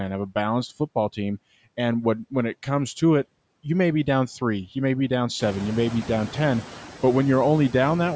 have a balanced football team and when when it comes to it you may be down three, you may be down seven, you may be down 10, but when you're only down that